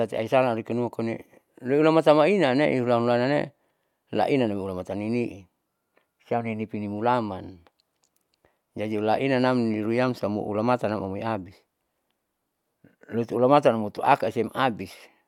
tati aisalan rekenuma koine loihulamasa maina samne ihuranlaanee, lainanm ihulamatan ni'i sim inipi mulaman jadi hulainanam niluiam samua ulamatanam amoi abisi, lotu ulamatan motoakasiem abisi